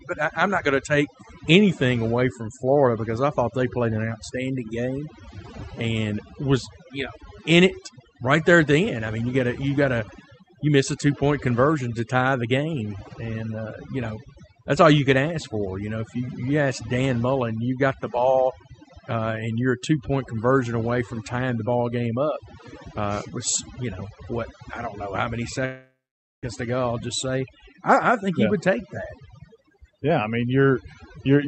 but I, am not going to take anything away from Florida because I thought they played an outstanding game and was you know in it right there at the end. I mean, you gotta you gotta you miss a two point conversion to tie the game, and uh, you know that's all you could ask for. You know, if you you ask Dan Mullen, you've got the ball. Uh, and you're a two point conversion away from tying the ball game up uh, with you know what I don't know how many seconds, seconds to go. I'll just say, I, I think yeah. he would take that. Yeah. I mean, you're, you're,